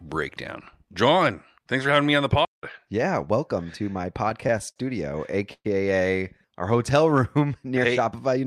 breakdown. John, thanks for having me on the pod. Yeah, welcome to my podcast studio, aka our hotel room near hey, Shopify